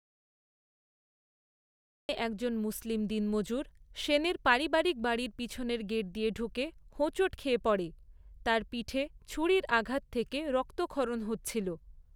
একজন মুসলিম দিনমজুর সেনের পারিবারিক বাড়ির পিছনের গেট দিয়ে ঢুকে হোঁচট খেয়ে পড়ে, তার পিঠে ছুরির আঘাত থেকে রক্তক্ষরণ হচ্ছিল।